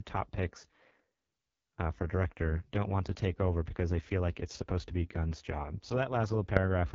top picks uh, for director don't want to take over because they feel like it's supposed to be Gunn's job. So that last little paragraph